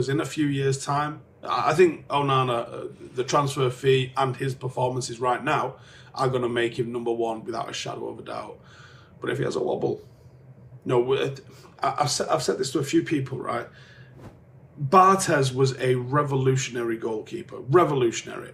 in a few years' time, I think Onana, uh, the transfer fee and his performances right now are going to make him number one without a shadow of a doubt. But if he has a wobble, no, I've said this to a few people, right? Barthez was a revolutionary goalkeeper, revolutionary,